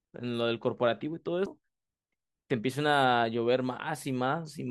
en lo del corporativo y todo eso, te empiezan a llover más y más y